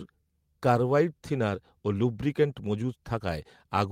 carbide thinner ও lubricant মজুত থাকায় আগুন